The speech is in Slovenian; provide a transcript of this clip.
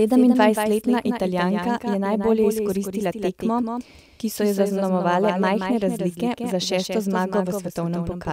Sedemindvajsetletna Italijanka je najbolje izkoristila tekmo, ki so jo zaznamovale majhne razlike, za šesto zmago v svetovnem